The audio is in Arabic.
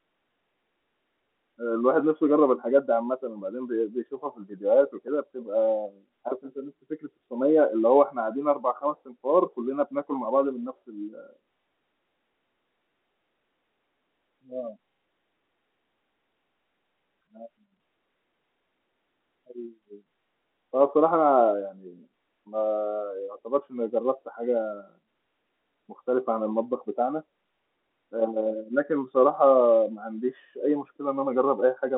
آه، الواحد نفسه يجرب الحاجات دي عامه وبعدين بي- بيشوفها في الفيديوهات وكده بتبقى عارف انت نفس فكره الصينيه اللي هو احنا قاعدين اربع خمس تنفار كلنا بناكل مع بعض من نفس ال اه فبصراحه انا يعني ما يعتبرش اني جربت حاجه مختلفه عن المطبخ بتاعنا آه، لكن بصراحه ما عنديش اي مشكله ان انا اجرب اي حاجه